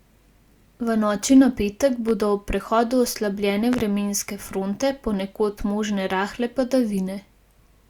V noči na petek bodo ob prehodu oslabljene vremenske fronte ponekod možne rahle padavine.